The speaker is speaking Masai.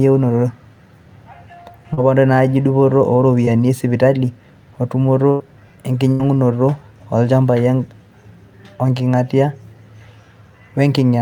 engiyengiyeng, omponaroto naajio dupot ooropiyiani esipitali o tumoto enkinyangunoto olchambai onkangitia wenkitengena